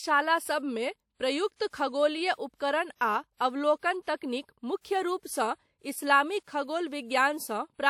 वेधशाला सबमे प्रयुक्त खगोलीय उपकरण आ अवलोकन तकनीक मुख्य रूपसँ इस्लामी खगोल विज्ञानसँ